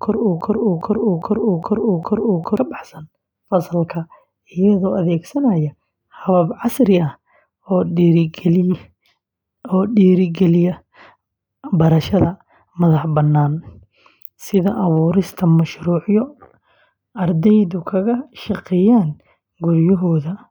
ka baxsan fasalka iyagoo adeegsanaya habab casri ah oo dhiirrigeliya barashada madaxbannaan, sida abuurista mashruucyo ardaydu kaga shaqeynayaan guryahooda,